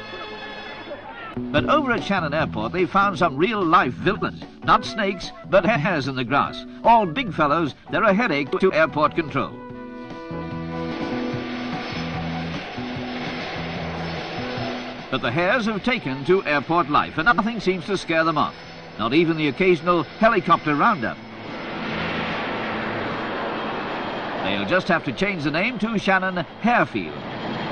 But over at Shannon Airport, they found some real-life villains. Not snakes, but hares in the grass. All big fellows, they're a headache to airport control. But the hares have taken to airport life, and nothing seems to scare them off. Not even the occasional helicopter roundup. They'll just have to change the name to Shannon Harefield.